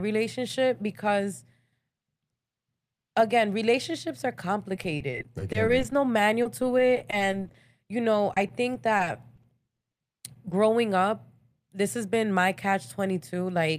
relationship because again, relationships are complicated. There be. is no manual to it and you know, I think that growing up, this has been my catch 22 like